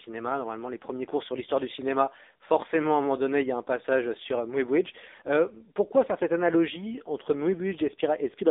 cinéma. Normalement, les premiers cours sur l'histoire du cinéma, forcément, à un moment donné, il y a un passage sur Muybridge. Euh, pourquoi faire cette analogie entre Muybridge et, Speed